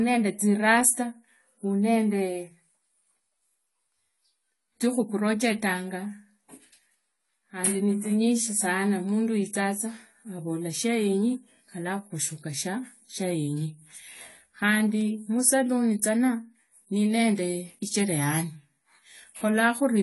khunende zirasta khundi tihunende zikhuprojectanga khandi nizinyishi sana arola shaenyi alafu khushuka shaenyi khandi musaluni zanu ndi nende icherehani khoratihu